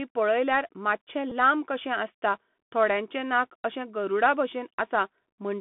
पळयल्यार मातशें लांब कशें आसता. थोड्यांचें नाक अशें गरूडा भशेन आसा म्हणटा